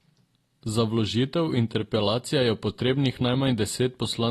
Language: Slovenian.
Za vložitev interpelacije je potrebnih najmanj deset